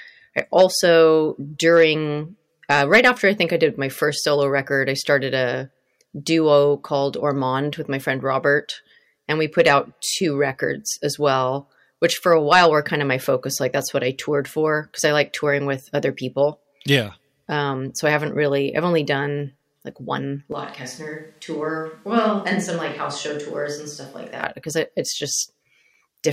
I also, during, uh, right after I think I did my first solo record, I started a duo called Ormonde with my friend Robert. And we put out two records as well, which for a while were kind of my focus. Like that's what I toured for because I like touring with other people. Yeah. Um, so I haven't really, I've only done like one Lotte Kestner tour, well, and some like house show tours and stuff like that because it, it's just